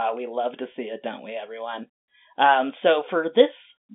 Uh, we love to see it, don't we, everyone? Um, so for this